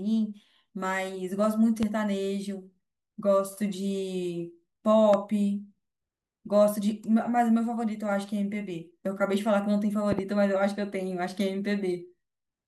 assim. Mas gosto muito de sertanejo, gosto de pop, gosto de. ma- Mas o meu favorito eu acho que é MPB. Eu acabei de falar que não tem favorito, mas eu acho que eu tenho, eu acho que é MPB.